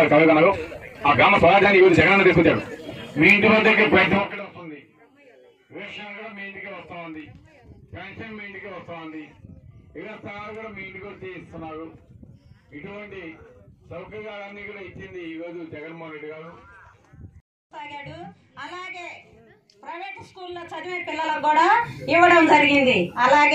గారు కవిగన్నారో ఆ గ్రామ స్వరాజ్యాన్ని ఈరోజు జగనన్న తీసుకొచ్చాడు మీ ఇంటి వద్దకి ప్రతి ఒక్కటి వస్తుంది రేషన్ కూడా మీ ఇంటికి వస్తా ఉంది పెన్షన్ మీ ఇంటికి వస్తా ఉంది ఇక కూడా మీ ఇంటికి వచ్చి ఇస్తున్నారు ఇటువంటి సౌకర్యాలన్నీ కూడా ఇచ్చింది ఈ రోజు జగన్మోహన్ రెడ్డి గారు సాగాడు అలాగే ప్రైవేట్ స్కూల్లో చదివే పిల్లలకు కూడా ఇవ్వడం జరిగింది అలాగే